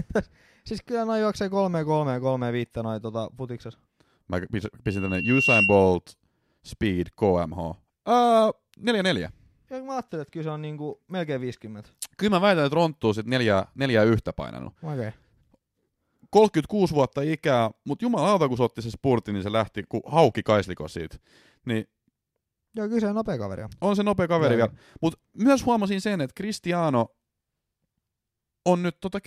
entäs, siis kyllä noin juoksee kolme kolme kolme viittä noin tota putiksessa. Mä pisin tänne Usain Bolt, Speed, KMH. Uh, 4-4. Ja mä ajattelin, että kyllä se on niinku melkein 50. Kyllä mä väitän, että Ronttu on sit neljä, neljä yhtä painanut. Okei. Okay. 36 vuotta ikää, mutta jumalauta kun se otti se spurtin, niin se lähti ku hauki kaisliko siitä. Niin Joo, kyllä se on nopea kaveri. On se nopea kaveri Joo. vielä. Mutta myös huomasin sen, että Cristiano on nyt tota